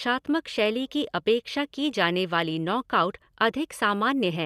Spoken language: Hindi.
रक्षात्मक शैली की अपेक्षा की जाने वाली नॉकआउट अधिक सामान्य